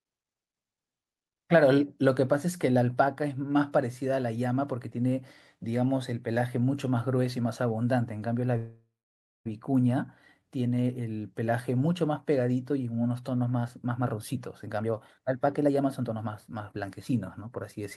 Claro, l- lo que pasa es que la alpaca es más parecida a la llama porque tiene, digamos, el pelaje mucho más grueso y más abundante. En cambio, la vicuña tiene el pelaje mucho más pegadito y en unos tonos más, más marroncitos. En cambio, la alpaca y la llama son tonos más, más blanquecinos, ¿no? Por así